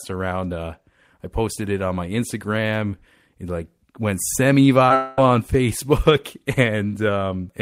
around. Uh, I posted it on my Instagram. It like went semi-viral on Facebook, and um,